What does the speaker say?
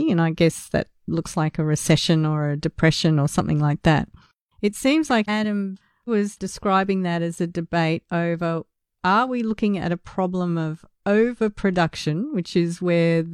and I guess that looks like a recession or a depression or something like that, it seems like Adam was describing that as a debate over are we looking at a problem of overproduction, which is where